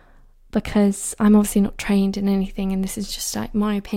because I'm obviously not trained in anything and this is just like my